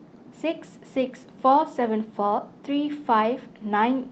six six four seven four three five nine